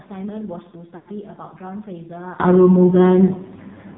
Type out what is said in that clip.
assignment was to study about John Fraser Arumugam